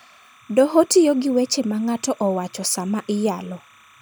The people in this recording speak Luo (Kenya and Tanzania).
Doho tiyo gi weche ma ng'ato owacho sama iyalo.